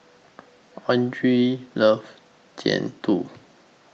Andrew loves Jian Dui